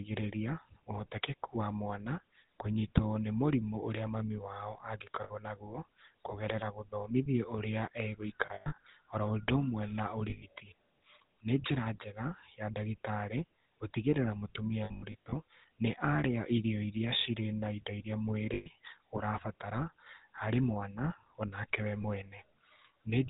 kũrigirĩria ũhotekeku wa mwana kũnyitwo kwa mwana nĩ mũrimũ ũrĩa mami wao angĩkorwo naguo, kũgerera gũthomithio ũrĩa egũikara oro ũndũ ũmwe na ũrigiti. Nĩ njĩra njega ya ndagĩtarĩ gũtigĩrĩra mũtumia mũritũ nĩ arĩa irio irĩa cirĩ na indo irĩa mwĩrĩ ũrabatara harĩ mwana onake we mwene. Nĩ